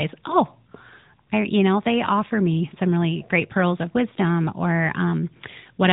oh, I, you know, they offer me some really great pearls of wisdom or um, whatever.